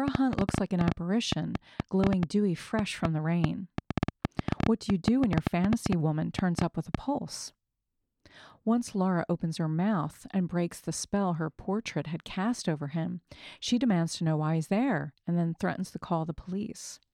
Hunt looks like an apparition, glowing dewy fresh from the rain. What do you do when your fantasy woman turns up with a pulse? Once Laura opens her mouth and breaks the spell her portrait had cast over him, she demands to know why he's there and then threatens to call the police.